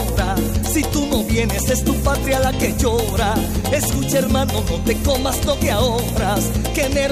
si tú no vienes es tu patria la que llora Escucha hermano, no te comas lo que ahorras Que enero